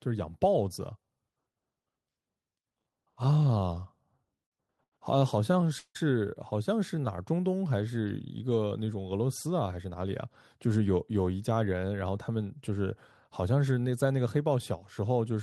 就是养豹子，啊，好，好像是，好像是哪儿中东还是一个那种俄罗斯啊，还是哪里啊？就是有有一家人，然后他们就是好像是那在那个黑豹小时候，就